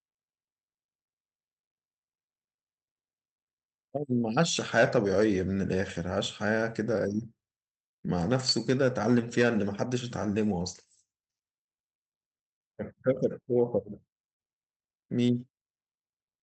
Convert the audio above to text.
هو ما عاش حياة طبيعية من الآخر عاش حياة كده إيه، مع نفسه كده اتعلم فيها اللي محدش اتعلمه أصلا فاكر هو مين؟